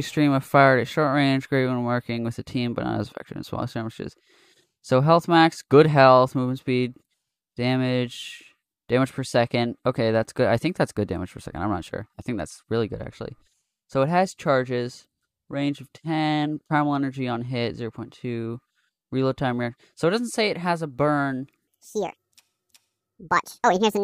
stream of fire at short range, great when working with a team, but not as effective in small sandwiches. So health max, good health, movement speed, damage, damage per second. Okay, that's good. I think that's good damage per second. I'm not sure. I think that's really good, actually. So it has charges range of 10, primal energy on hit, 0.2, reload time rare. So it doesn't say it has a burn here. But, oh, and here's the